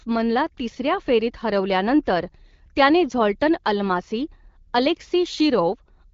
खलिफमनला तिसऱ्या फेरीत हरवल्यानंतर त्याने झॉल्टन अल्मासी, अलेक्सी शिरोव